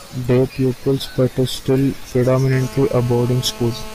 day pupils but is still predominantly a boarding school.